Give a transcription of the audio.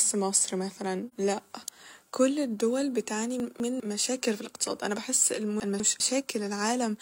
بس مصر مثلا لا كل الدول بتعاني من مشاكل ف الاقتصاد ، أنا بحس المش- مشاكل العالم